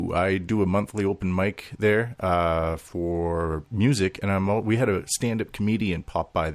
I do a monthly open mic there uh, for music, and I'm all, we had a stand-up comedian pop by